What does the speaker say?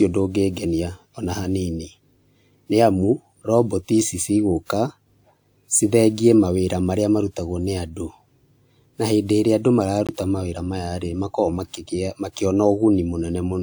ndũngĩngenia ona hanini, nĩ amu roboti ici cigũka ,cithengie ma wĩra marĩa marutagwo nĩ andũ, na hĩndĩ ĩrĩa andũ mararuta mawĩra maya rĩ makoragwo makĩgĩa, makĩona ũguni mũnene mũno,